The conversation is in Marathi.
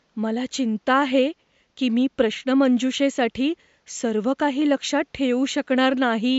मला चिंता आहे की मी प्रश्नमंजुषेसाठी सर्व काही लक्षात ठेवू शकणार नाही.